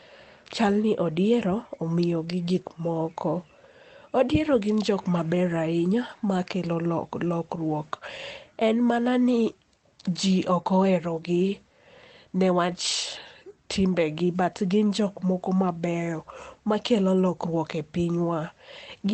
chal ni odiero omiyogi gikmoko. Odiero gin jok maber ahinya makelo lokruok ,en mana ni, ji ok oherogi niwach timbegi but gin jok moko mabeyo makelo lokruok e pinywa.